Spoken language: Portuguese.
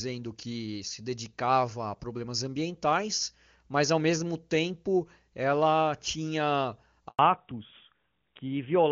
dizendo que se dedicava a problemas ambientais, mas ao mesmo tempo ela tinha atos que